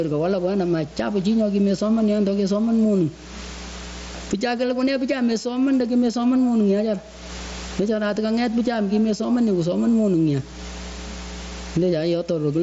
werka walak wenah majab chih nyomekisomannyah toh kesoman monigh pchah kilikuneh pchah mesomen tah makisoan moning acharah wechara atahkanyet pchah kimesomen monigh nyah klechah yoh torot